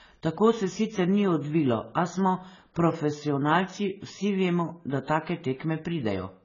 Tako se sicer ni odvilo, a smo profesionalci, vsi vemo, da take tekme pridejo.